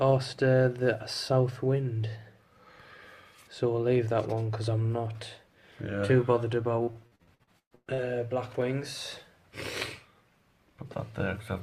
Auster the South Wind. So we'll leave that one because I'm not yeah. too bothered about uh, Blackwings. Put that there because that's